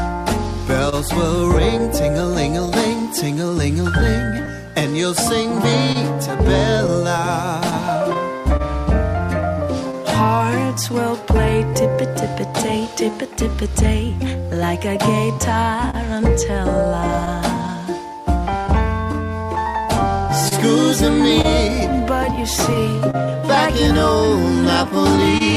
Bells will ring, ting-a-ling-a-ling, ting-a-ling-a-ling And you'll sing me to bed That's well played, tippa tippa tay, tippa tippa tay, like a gay tarantella. Schools of me, but you see, back in old Napoli,